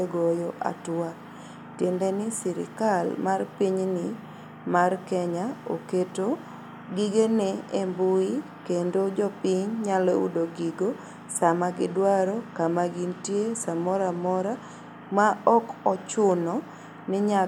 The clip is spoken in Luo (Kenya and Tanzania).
osegoyo hatua. Tiendeni sirkal mar pinyni mar Kenya oketo gigene e mbui kendo jopiny nyalo yudo gigo sama gidwaro, kama gintie samoramora ma okochuno ni